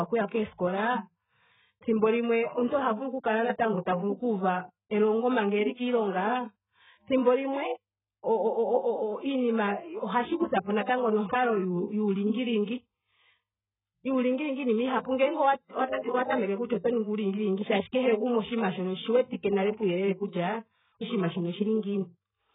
okuya kooskola. Thimbo limwe omuntu oha vulu oku kala natango ta vulu okuuva elongo manga eli kiiilonga. Thimbo limwe o- o- o- o iinima ohashi kuthapo natango nonkalo yuulingilingi. Yuulingilingi iinima oyindji ngele owa tameke owa tameke kutya oto ningi uulingilingi shaashi kehe gumwe oshinima shono oshi wetike nale puuyelele kutya oshinima shino oshili ngiini.